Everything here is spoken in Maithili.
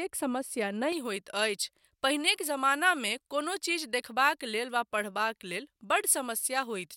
समस्या नहि होइत अछि, पहिनेक जमानामे कोनो चीज देखबाक लेल वा पढ़बाक लेल बड्ड समस्या होइत